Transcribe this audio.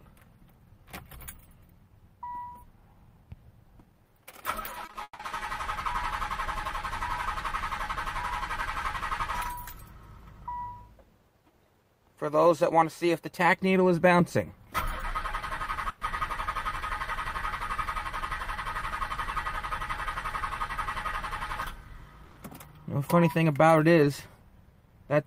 For those that want to see if the tach needle is bouncing. The funny thing about it is, that